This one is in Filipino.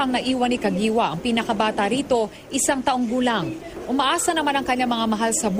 ang naiwan ni Kagiwa, ang pinakabata rito, isang taong gulang. Umaasa naman ang kanyang mga mahal sa